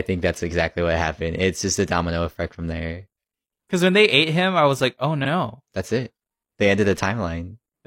think that's exactly what happened. It's just a domino effect from there. Because when they ate him, I was like, oh no. That's it. They ended the timeline.